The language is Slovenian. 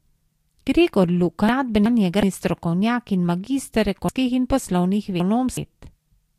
Gregor Lukan je gradbeni strokovnjak in magister ekonomskih in poslovnih ved.